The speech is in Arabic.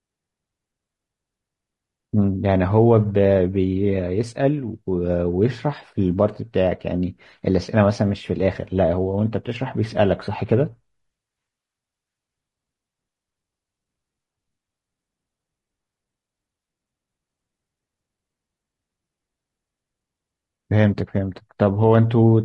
مم. يعني هو ب... بيسأل و... ويشرح في البارت بتاعك يعني الأسئلة مثلا مش في الآخر لا هو وأنت بتشرح بيسألك صح كده فهمتك فهمتك طب هو انتوا